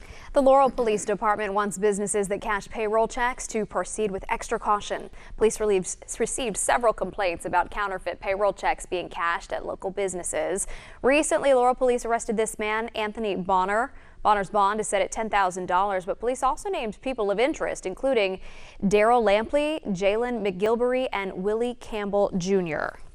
The Laurel Police Department wants businesses that cash payroll checks to proceed with extra caution. Police received several complaints about counterfeit payroll checks being cashed at local businesses. Recently, Laurel Police arrested this man, Anthony Bonner. Bonner's bond is set at $10,000, but police also named people of interest, including Daryl Lampley, Jalen McGilbury, and Willie Campbell Jr.